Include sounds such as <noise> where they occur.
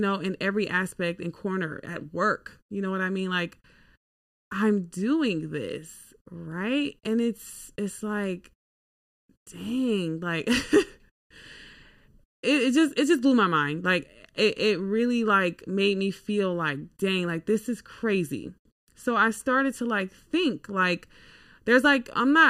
know, in every aspect and corner at work? You know what I mean? Like, I'm doing this, right? And it's, it's like, dang, like, <laughs> it, it just it just blew my mind. Like it, it really like made me feel like, dang, like this is crazy. So I started to like think like there's like I'm not